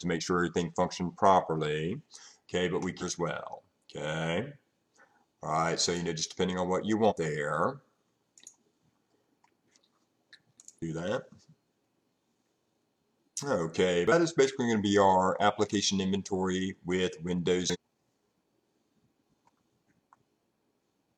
to make sure everything functioned properly. Okay, but we as well. Okay. All right, so you know, just depending on what you want there. do that. Okay, that is basically going to be our application inventory with Windows